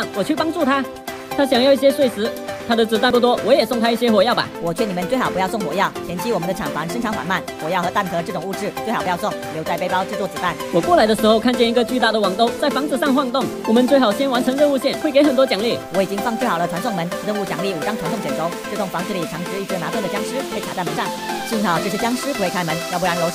我去帮助他。他想要一些碎石。他的子弹不多，我也送他一些火药吧。我劝你们最好不要送火药，前期我们的厂房生产缓慢，火药和弹壳这种物质最好不要送，留在背包制作子弹。我过来的时候看见一个巨大的网兜在房子上晃动，我们最好先完成任务线，会给很多奖励。我已经放置好了传送门，任务奖励五张传送卷轴。这栋房子里藏着一只拿盾的僵尸，被卡在门上。幸好这些僵尸不会开门，要不然楼